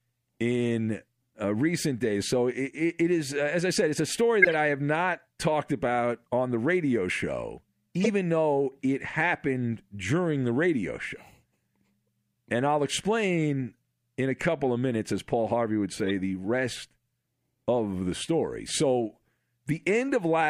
in uh, recent days. So it, it is, uh, as I said, it's a story that I have not talked about on the radio show, even though it happened during the radio show. And I'll explain in a couple of minutes, as Paul Harvey would say, the rest of the story. So, the end of last